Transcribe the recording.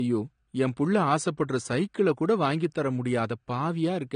ஐயோ! என் புள்ள ஆசப்படுற சைக்கிள கூட வாங்கித்தர முடியாத பாவியா